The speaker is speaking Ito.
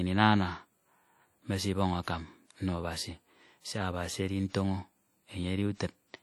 nnyin inana mesiboñ akam nno Abasi siak Abasi edi ntoño enye edi ufid